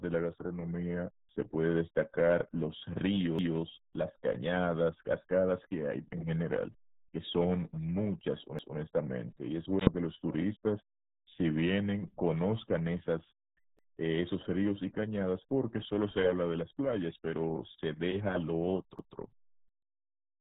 de la gastronomía, se puede destacar los ríos, las cañadas, cascadas que hay en general, que son muchas, honestamente. Y es bueno que los turistas, si vienen, conozcan esas, eh, esos ríos y cañadas, porque solo se habla de las playas, pero se deja lo otro